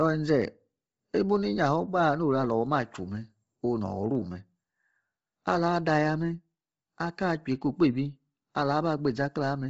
o' enze, even ingbafe okpahe ahanin oru alaha chu meh, onu ru-meh. Ala ador ayameh aka achu eka okpebi ala agbi izakie aya meh,